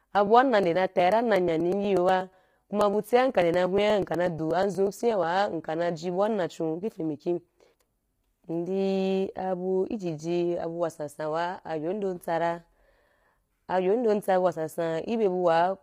abuwa nde na nde na ta ra, nna nyani iyu ba, ku ma abutia nke nde na hweh nka na du anzun, apyi wa nka naji bu wan ná chon ifmikhi. Ndi abu ijiji abu wasansan wa ayon do tsa ra, ayondo tsa bu wasansan ibe bu wa, ka